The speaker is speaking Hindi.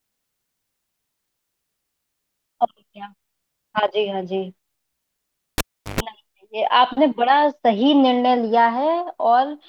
और क्या हाँ जी हाँ जी होना ही चाहिए आपने बड़ा सही निर्णय लिया है और